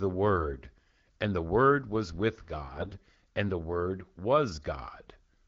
the Word, and the Word was with God, and the Word was God.